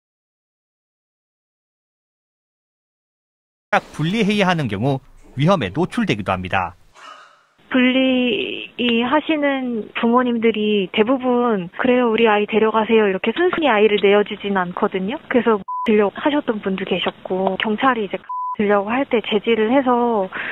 않습니다. 분리해야 하는 경우 위험에 노출되기도 합니다. 분리하시는 부모님들이 대부분 그래요 우리 아이 데려가세요 이렇게 순순히 아이를 내어주진 않거든요. 그래서 들려 하셨던 분도 계셨고 경찰이 이제 들려고 할 때 제지를 해서